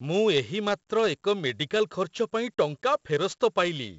ମୁଁ ଏହିମାତ୍ର ଏକ ମେଡ଼ିକାଲ ଖର୍ଚ୍ଚ ପାଇଁ ଟଙ୍କା ଫେରସ୍ତ ପାଇଲି।